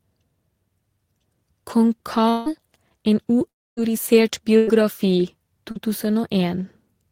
"Kong Carl, en uautorisert biografi", 200 1.